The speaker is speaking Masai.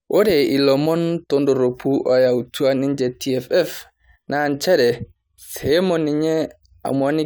Ore ilomon tondoropu oyautua ninje TFF na njere sehomo ninye Amuanike